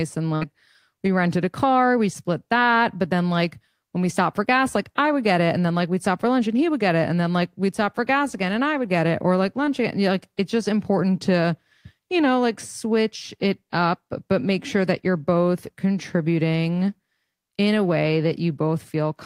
and like we rented a car, we split that, but then like when we stopped for gas, like I would get it, and then like we'd stop for lunch and he would get it, and then like we'd stop for gas again and I would get it, or like lunch again. You like it's just important to, you know, like switch it up, but make sure that you're both contributing in a way that you both feel